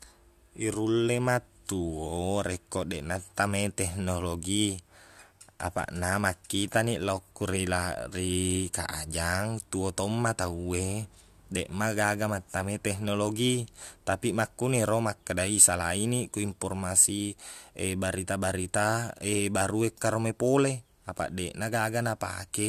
Irulle mattuo rekko deqna tamai teknologi. Apaqna makkitani laoko ri la- ri Kaajang, tuo tomma tauwe, deqma gaga nattamai teknologi. Tapiq makkuniro makkedai isalainiq ko informasi barita-barita barue karomei pole. Apaq deqna gaga napake